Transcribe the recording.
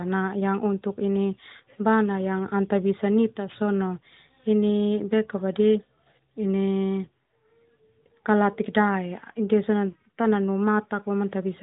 na yang untuk ini bana yang bisa nita sona ini ini kalatik dae. Ndia sona tananu mata boema ana tabisa